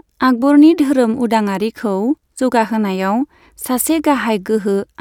आकबरनि धोरोम उदाङारिखौ जौगाहोनायाव सासे गाहाय गोहो